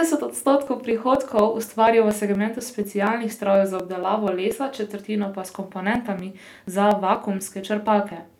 Petdeset odstotkov prihodkov ustvarijo v segmentu specialnih strojev za obdelavo lesa, četrtino pa s komponentami za vakuumske črpalke.